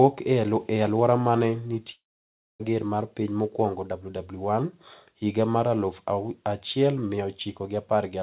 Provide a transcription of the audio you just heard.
wuok e alwora mane nitie mager mar piny mokwongo WW1 higa mar aluf achiel mia ochiko gi apar gi